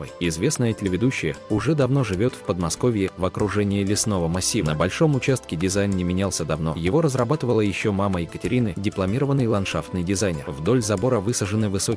Известная телеведущая уже давно живет в Подмосковье в окружении лесного массива. На большом участке дизайн не менялся давно. Его разрабатывала еще мама Екатерины, дипломированный ландшафтный дизайнер. Вдоль забора высажены высокие